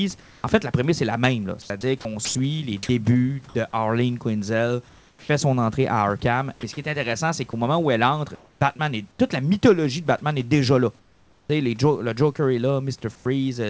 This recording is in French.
En fait, la première c'est la même, c'est-à-dire qu'on suit les débuts de Arlene Quinzel qui fait son entrée à Arkham. Mais ce qui est intéressant, c'est qu'au moment où elle entre, Batman est... toute la mythologie de Batman est déjà là. Les le Joker est là, Mr. Freeze,